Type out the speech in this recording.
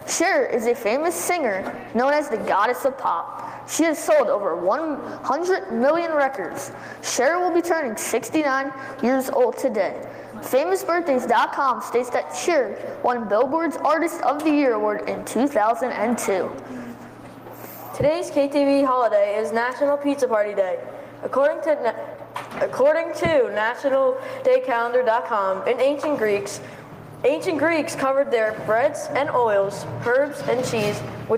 Cher is a famous singer known as the goddess of pop. She has sold over 100 million records. Cher will be turning 69 years old today. FamousBirthdays.com states that Cher won Billboard's Artist of the Year award in 2002. Today's KTV holiday is National Pizza Party Day. According to, according to NationalDayCalendar.com, in ancient Greeks, ancient Greeks covered their breads and oils, herbs and cheese with